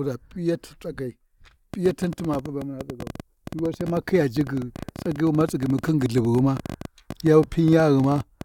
kuʒa p’iyati tsagyai, p’iyatin tuma, ba muna kuʒau, fiwuya Sai ma khiya jigyi tsagyi wi ma tsagyimu khin guullhubughima, yu piyaghima,